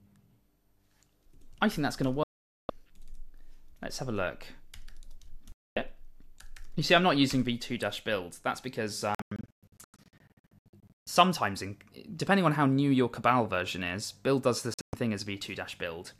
I think that's going to Let's have a look. it. You see, I'm not using v2-build. That's because um, sometimes, in, depending on how new your Cabal version is, build does the same thing as v2-build.